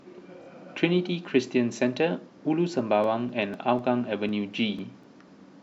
Trinity Christian Centre Ulu Sembawang and Hougang Avenue G